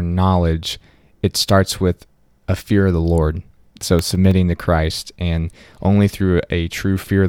knowledge, it starts with a fear of the Lord. So submitting to Christ and only through a true fear of